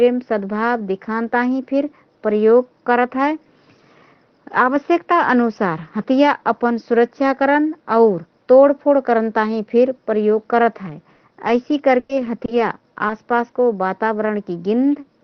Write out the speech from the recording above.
सद्भाव दिखान ताहिँ फिर प्रयोग करत हए । आवश्यकता अनुसार हथिया अपन सुरक्षा करन और तोड़फोड करन ताहिँ फिर प्रयोग करत हए । ऐसि करके हथिया आसपासको वातावरणकी गिन्ध